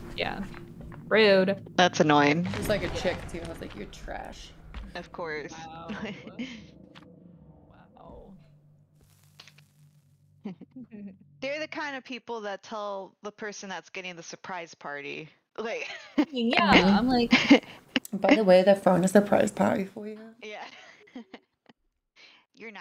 Yeah. Rude. That's annoying. It's like a chick too. I was like, you're trash. Of course. Wow. wow. They're the kind of people that tell the person that's getting the surprise party. Like Yeah, I'm like By the way, the phone is a surprise party for you. Yeah. you're